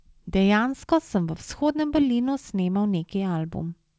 Dejansko sem v Vzhodnem Berlinu snemal neki album.